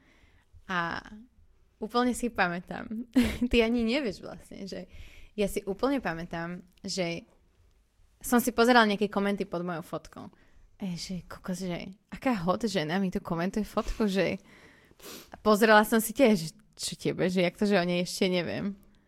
a úplne si pamätám, ty ani nevieš vlastne, že ja si úplne pamätám, že som si pozeral nejaké komenty pod mojou fotkou. Ej, kokos, že aká hot žena mi tu komentuje fotku, že pozrela som si tiež, čo tebe, že jak to, že o nej ešte neviem.